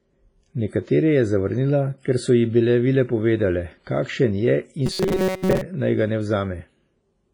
Nekatere je zavrnila, ker so ji bile vile povedale, kakšen je, in so ji rekle, naj ga ne vzame.